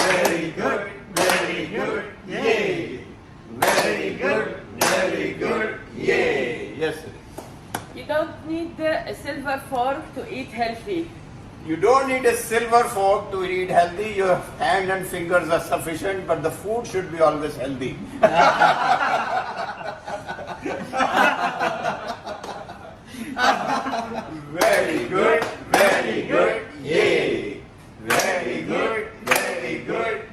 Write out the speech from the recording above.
Very good, very good, yay. Very good, very good, yay. Yes, sir. You don't need a silver fork to eat healthy. You don't need a silver fork to eat healthy. Your hand and fingers are sufficient, but the food should be always healthy.